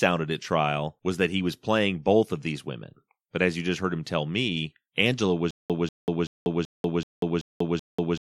sounded at trial was that he was playing both of these women. But as you just heard him tell me, Angela was was